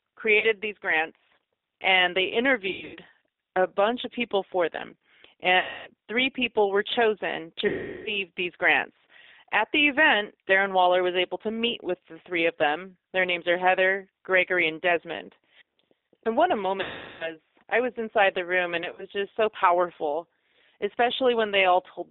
created these grants and they interviewed a bunch of people for them. And three people were chosen to receive these grants. At the event, Darren Waller was able to meet with the three of them. Their names are Heather, Gregory, and Desmond. And what a moment was. I was inside the room and it was just so powerful, especially when they all told